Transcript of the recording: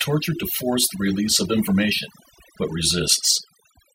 tortured to force the release of information, but resists.